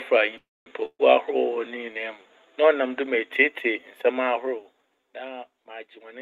nyimpakuw ahorow ne nyinee mu, na ɔnam do na metsietsie nsɛm ahorow. Na a magye hɔn